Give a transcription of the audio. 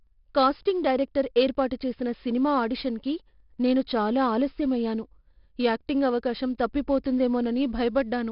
Casting director ఏర్పాటు చేసిన cinema ఆడిషన్కి నేను చాలా ఆలస్యం అయ్యాను, యాక్టింగ్ అవకాశం తప్పిపోతుందేమోనని భయపడ్డాను.